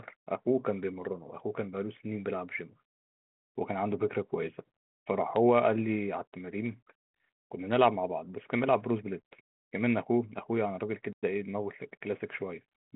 أخوه كان بيمرنه أخوه كان بقاله سنين بيلعب جيم وكان عنده فكرة كويسة فراح هو قال لي على التمارين كنا بنلعب مع بعض بس كان بيلعب بروس بليت كمان اخوه اخويا يعني راجل كده ايه دماغه كلا- كلاسيك شويه